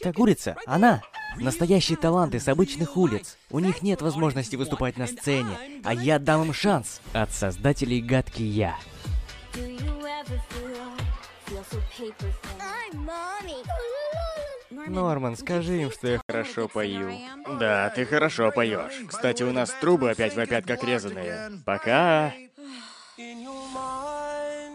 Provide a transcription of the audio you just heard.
та курица, она. Настоящие таланты с обычных улиц. У них нет возможности выступать на сцене, а я дам им шанс. От создателей «Гадкий я». Feel so paper thin. I'm mommy. Ну, Норман, скажи им, что я хорошо пою. Да, ты хорошо поешь. Кстати, у нас трубы опять в опять как резанные. Пока.